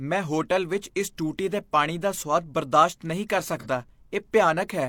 ਮੈਂ ਹੋਟਲ ਵਿੱਚ ਇਸ ਟੂਟੀ ਦੇ ਪਾਣੀ ਦਾ ਸੁਆਦ ਬਰਦਾਸ਼ਤ ਨਹੀਂ ਕਰ ਸਕਦਾ, ਇਹ ਭਿਆਨਕ ਹੈ।